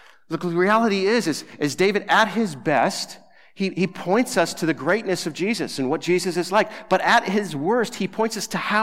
Look, the reality is, is, is David at his best, he, he points us to the greatness of Jesus and what Jesus is like. But at his worst, he points us to how